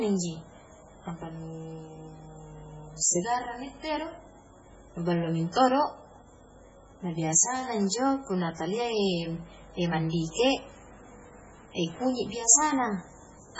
tanning ji, nampa nu segar a nitte iya do, nu ballo mintodo, na biasana injo, punna talia i e' manddike e' kunyi' biasana,